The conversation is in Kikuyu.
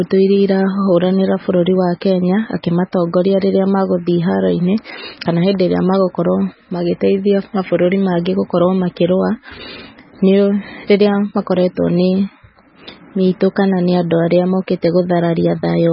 mbũtũ irĩa irahũranĩra bũrũri wa Kenya, akĩmatongoria rĩrĩa magũthiĩ haro-inĩ, kana hĩndĩ ĩrĩa magũkorwo magĩteithia mabũrũri mangĩ gũkorwo makĩrũa, nĩ rĩrĩa makoretwo nĩ mĩitũ kana nĩ andũ arĩa mokĩte gũthararia thayũ